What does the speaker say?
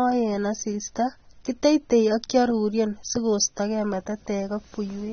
en asista, kiteitei ak kioruren sikostokei metetek ak buiywet.